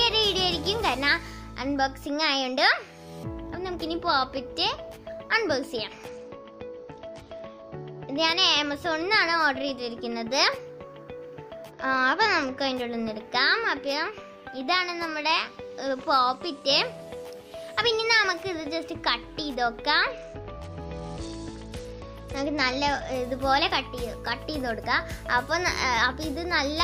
video ആയിരിക്കും കാരണം unboxing ആയതുകൊണ്ട് അപ്പം നമുക്കിനി പോപ്പിറ്റ് അൺബോക്സ് ചെയ്യാം ഞാൻ ആമസോണിൽ നിന്നാണ് ഓർഡർ ചെയ്തിരിക്കുന്നത് അപ്പം നമുക്ക് അതിൻ്റെ ഉള്ളിൽ നിന്ന് എടുക്കാം അപ്പം ഇതാണ് നമ്മുടെ പോപ്പിറ്റ് അപ്പം ഇനി നമുക്ക് ഇത് ജസ്റ്റ് കട്ട് ചെയ്ത് നോക്കാം നമുക്ക് നല്ല ഇതുപോലെ കട്ട് ചെയ്ത് കട്ട് ചെയ്ത് കൊടുക്കാം അപ്പം അപ്പം ഇത് നല്ല